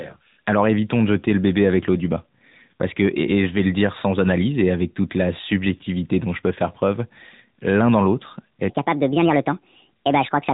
Alors évitons de jeter le bébé avec l'eau du bain. Parce que, et, je vais le dire sans analyse et avec toute la subjectivité dont je peux faire preuve, l'un dans l'autre, être capable de bien lire le temps, eh ben je crois que ça a